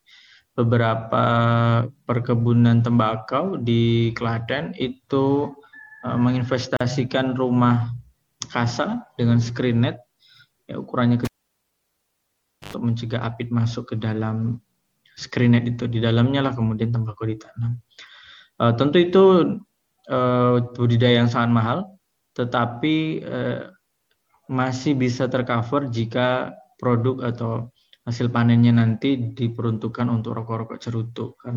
beberapa perkebunan tembakau di Klaten itu eh, menginvestasikan rumah kasa dengan net ya ukurannya untuk mencegah apit masuk ke dalam screen net itu di dalamnya lah kemudian tembakau ditanam uh, tentu itu uh, budidaya yang sangat mahal tetapi uh, masih bisa tercover jika produk atau hasil panennya nanti diperuntukkan untuk rokok-rokok cerutu karena